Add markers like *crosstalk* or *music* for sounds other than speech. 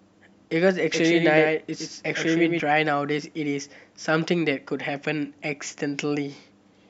*unintelligible* actually night it's extremely dry nowadays it is something that could happened accidentally